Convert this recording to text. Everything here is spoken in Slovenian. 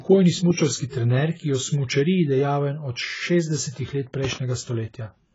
upokojeni smučarski trener, ki je v smučariji dejaven od šestdesetih let prejšnjega stoletja